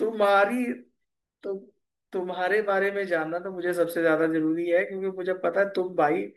तुम्हारी तुम तुम्हारे बारे में जानना तो मुझे सबसे ज्यादा जरूरी है क्योंकि मुझे पता है तुम भाई